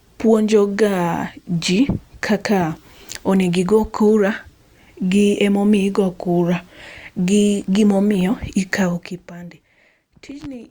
puonjo ga ji kaka onego ogo kura gi ema omiyo igo kura gi gi ma omiyo ikawo kipande .Tijni